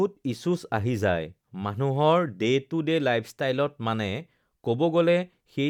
ইশ্বুছ আহি যায় মানুহৰ ডে টু ডে লাইফষ্টাইলত মানে ক'ব গ'লে